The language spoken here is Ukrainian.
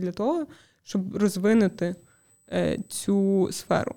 для того, щоб розвинути е, цю сферу.